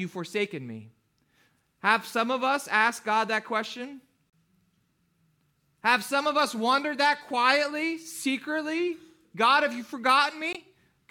you forsaken me? Have some of us asked God that question? Have some of us wondered that quietly, secretly? God, have you forgotten me?